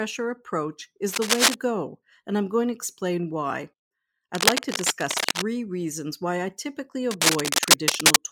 pressure approach is the way to go, and I'm going to explain why. I'd like to discuss three reasons why I typically avoid traditional